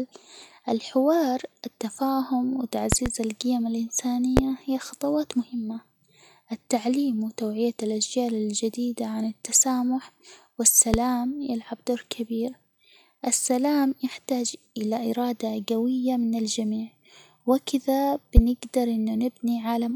الحوار، والتفاهم، وتعزيز الجيم الإنسانية هي خطوات مهمة، والتعليم وتوعية الأجيال الجديدة عن التسامح والسلام يلعب دور كبير، السلام يحتاج إلى إرادة جوية من الجميع، وكذا بنجدر إنه نبني عالم